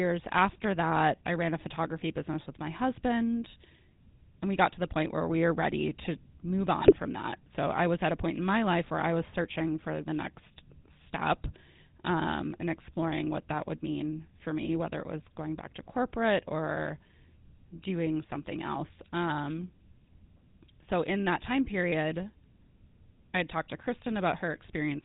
years after that, I ran a photography business with my husband, and we got to the point where we were ready to move on from that. So I was at a point in my life where I was searching for the next step um, and exploring what that would mean for me, whether it was going back to corporate or doing something else. Um, so in that time period, I had talked to Kristen about her experience